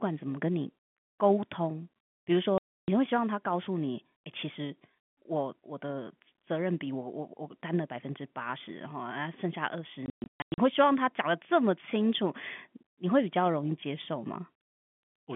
管怎么跟你沟通？比如说，你会希望他告诉你：“哎，其实我我的责任比我我我担了百分之八十，然后剩下二十你担。”你会希望他讲的这么清楚，你会比较容易接受吗？我